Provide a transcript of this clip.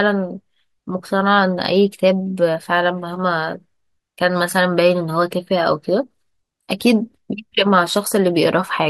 فعلا مقتنعة إن أي كتاب فعلا مهما كان مثلا باين إن هو تافه أو كده أكيد بيفرق مع الشخص اللي بيقراه في